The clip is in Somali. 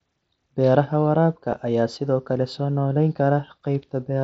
Beeraha waraabka ayaa sidoo kale soo noolayn kara qaybta